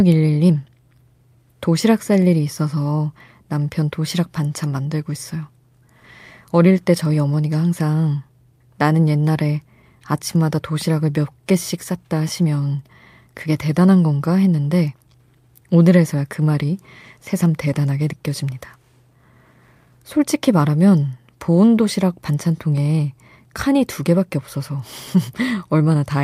6611님 도시락 쌀 일이 있어서 남편 도시락 반찬 만들고 있어요. 어릴 때 저희 어머니가 항상 나는 옛날에 아침마다 도시락을 몇 개씩 쌌다 하시면 그게 대단한 건가 했는데 오늘에서야 그 말이 새삼 대단하게 느껴집니다. 솔직히 말하면 보온 도시락 반찬통에 칸이 두 개밖에 없어서 얼마나